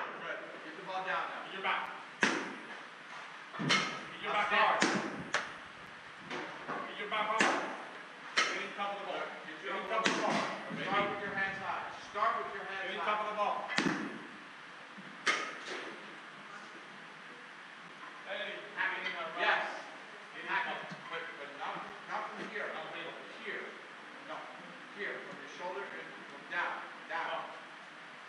ball down now. Get your back. Get your back hard. Get your back hard. Get in top of the ball. Get in top of the ball. Start with your hands high. Start with your hands high. Get in top of the ball. Hey, hacking in our Yes. Hacking. But, but not, not from here. Not from here. No. Here, from your shoulder and from down. Down.